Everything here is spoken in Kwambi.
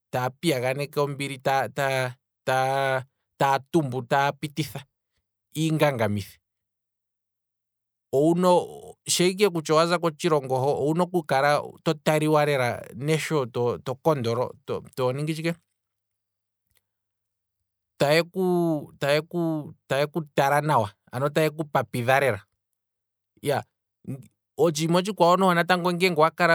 piyaga neke ombili ta- ta- ta- taa tumbu taya pititha iingangamithi, shaa ike kutya owaza koshilongo ho, owuna lela oku kala to taliwa lela nesho to control, toningi tshike, ta yeku ta yeku ta yeku tala nawa ano taye ku papidha lela. Iyaaa, otshiima otshi kwawo natango nge owakala